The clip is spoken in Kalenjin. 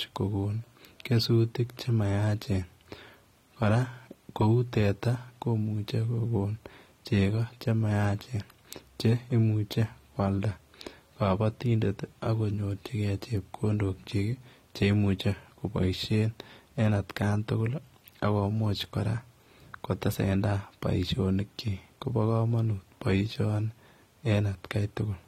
kogoon kesutiik che mayacheen, kora kora kouu teta komuchei kogoon chegoo che mayacheen, imuuchei koyalda kabatindet ak konyoorjigei chepkondook kyiik cheimuiche kobaisheen en kaan tugul ii akomuuch kora kotesetai boisionik kyiik kobaa kamanuut boisioni en at gai tugul.